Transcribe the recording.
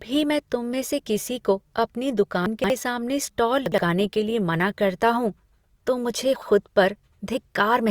भी मैं तुम में से किसी को अपनी दुकान के सामने स्टॉल लगाने के लिए मना करता हूँ, तो मुझे खुद पर धिक्कार